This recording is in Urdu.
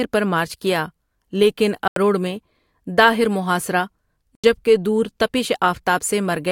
پر مارچ کیا، لیکن اروڑ میں داہر محاصرہ جبکہ دورتپٔش آفتاب سے مر